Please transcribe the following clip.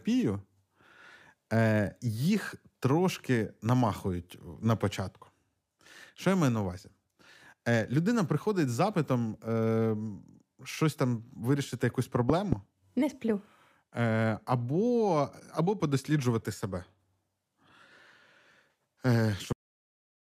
е, їх трошки намахують на початку. Що я маю на увазі? Е, Людина приходить з запитом е, щось там вирішити якусь проблему. Не сплю. Е, Або або подосліджувати себе. Е, Щоб проблеми,